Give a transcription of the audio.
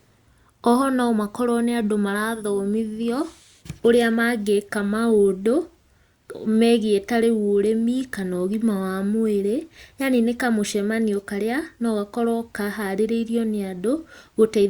oho no makworwo nĩ andũ mara thomithio, ũrĩa mangĩka maũndũ, megiĩ ta rĩu ũrĩmi kana ũgima wa mwĩrĩ, yani nĩ kamũcemanio karĩa no gakorwo kaharĩrĩirio nĩ andũ